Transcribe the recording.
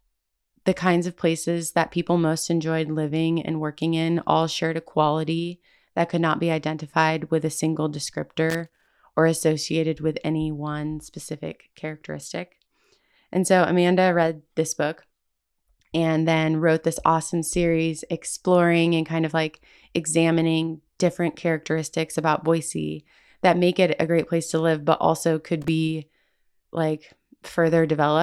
the kinds of places that people most enjoyed living and working in all shared a quality that could not be identified with a single descriptor or associated with any one specific characteristic. And so Amanda read this book and then wrote this awesome series exploring and kind of like examining different characteristics about Boise that make it a great place to live, but also could be like further developed